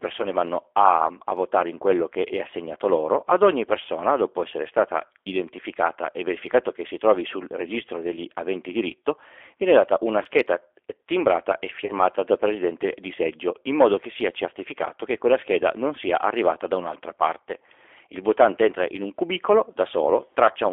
persone vanno a, a, votare in quello che è assegnato loro, ad ogni persona, dopo essere stata identificata e verificato che si trovi sul registro degli aventi diritto, viene data una scheda timbrata e firmata dal presidente di seggio, in modo che sia certificato che quella scheda non sia arrivata da un'altra parte. Il votante entra in un cubicolo da solo, traccia un